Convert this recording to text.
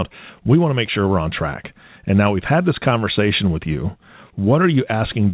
We want to make sure we're on track. And now we've had this conversation with you. What are you asking